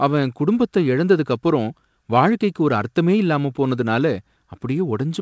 அவன் குடும்பத்தை இழந்ததுக்கு அப்புறம் வாழ்க்கைக்கு ஒரு அர்த்தமே இல்லாம போனதுனால அப்படியே உடஞ்சு